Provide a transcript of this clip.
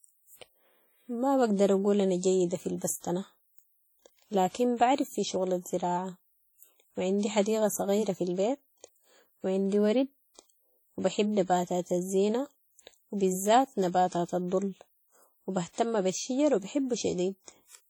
ما بقدر اقول انا جيدة في البستنة، لكن بعرف في شغل الزراعة و عندي حديقة صغيرة في البيت و عندي ورد و بحب نباتات الزينة و بالذات نباتات الضل و بهتم بالشجر و بحبو شديد.